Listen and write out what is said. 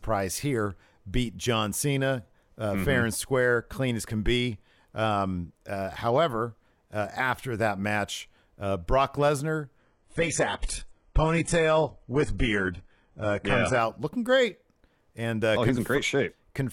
surprise here, beat John Cena uh, mm-hmm. fair and square, clean as can be. Um, uh, however, after that match, Brock Lesnar, face apt, ponytail with beard, comes yeah. out looking great and uh, oh, conf- he's in great shape